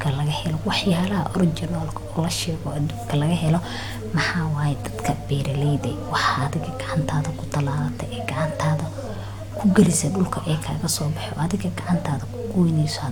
laga helo, waa waxyaalaha original-ka la sheego oo aduunka laga helo. Waa dadka beeraleyda ah. Waxaa adhi gacantaada ku tallaalay, gacantaada ku gelisay dhulka kaga soo baxay, oo adhiga haddana gacantaada ku goynayso.